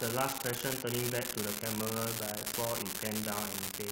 the last question turning back to the camera before it pan down and face